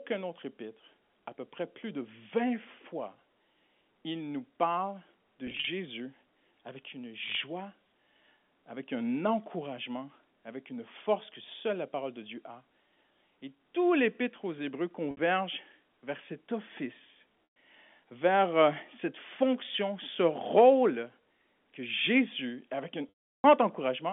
aucun autre épître, à peu près plus de 20 fois, il nous parle de Jésus avec une joie, avec un encouragement, avec une force que seule la parole de Dieu a. Et tous les épîtres aux Hébreux convergent vers cet office, vers euh, cette fonction, ce rôle que Jésus, avec un grand encouragement,